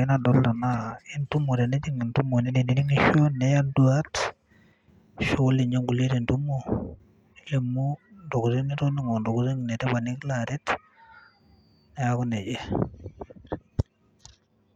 aai nadolita enaa entumo teniidim entumo ninining'isho niya nduat ashu intokitin nitoning'o etipat nikilo aaret, neeku neija.